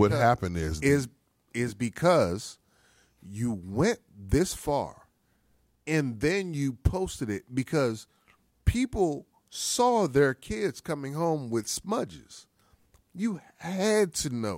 what happened is is is because you went this far, and then you posted it because people saw their kids coming home with smudges. You had to know